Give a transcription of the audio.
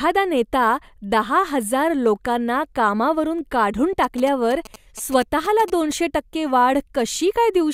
एखादा नेता दहा हजार लोकांना कामावरून काढून टाकल्यावर स्वतःला दोनशे टक्के वाढ कशी काय देऊ